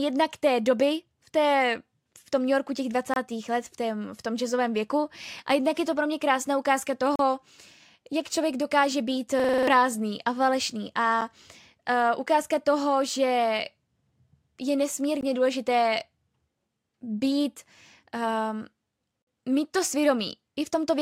jednak té doby, v té v tom New Yorku těch 20. let, v, tém, v tom jazzovém věku. A jednak je to pro mě krásná ukázka toho, jak člověk dokáže být prázdný a falešný. A uh, ukázka toho, že je nesmírně důležité být, um, mít to svědomí, i v tomto